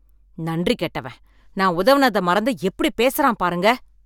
நன்றி கெட்டவன், நான் உதவுனத மறந்து எப்படி பேசுறான் பாருங்க.